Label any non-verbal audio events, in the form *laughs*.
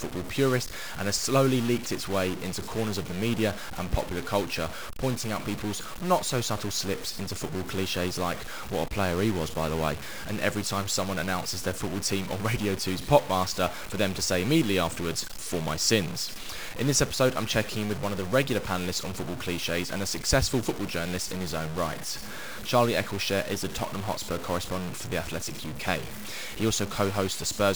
football purist and has slowly leaked its way into corners of the media and popular culture, pointing out people's not so subtle slips into football cliches like, what a player he was, by the way. And every time someone announces their football team on *laughs* Radio 2's Popmaster, for them to say immediately afterwards, for my sins. In this episode, I'm checking in with one of the regular panelists on football cliches and a successful football journalist in his own right. Charlie Eccleshare is the Tottenham Hotspur correspondent for The Athletic UK. He also co hosts the Spurs